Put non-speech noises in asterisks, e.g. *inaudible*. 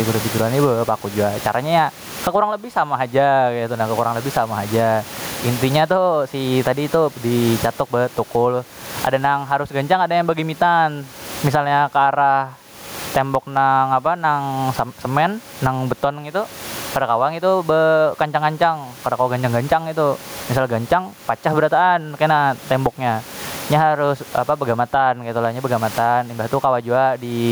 pigura- pigura be paku jua, caranya ya kekurang lebih sama haja ketu na kekurang lebih sama haja inti nya tu si tadi tu dicatuk betukul ada nang harus gancang ada yang begimitan misalnya ke arah tembok nang apa nang *hesitation* semen nang beton nang ngitu kada kawa ngitu be kancang- kancang kada kawa gancang- gancang ketu misalnya gancang pacah berataan kena temboknya nya harus apa begamatan ketu lah nya begamatan imbah tu kawa jua di